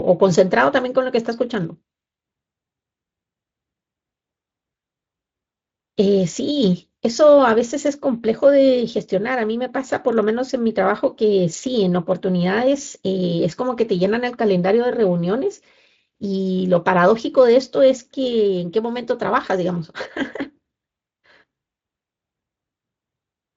o concentrado también con lo que está escuchando. Eh, sí, eso a veces es complejo de gestionar. A mí me pasa, por lo menos en mi trabajo, que sí, en oportunidades eh, es como que te llenan el calendario de reuniones y lo paradójico de esto es que en qué momento trabajas, digamos.